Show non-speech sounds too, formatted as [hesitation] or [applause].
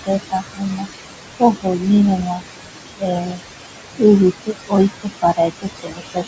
teta jaema ojo iru [hesitation] ivipe oiko paraetetevae